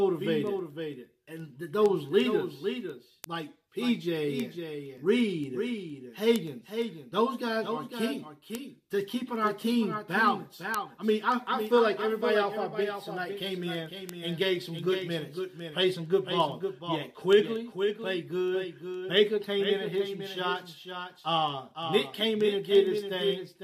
be motivated. And th those leaders like PJ and Reid and Hagans, those guys are key to keeping our team balanced. I mean, I, I feel like everybody off our bench tonight came in and gave some good minutes, played some good ball. You had Quickley played good. Baker came in and hit some shots. Uh, Nick came in and did his thing.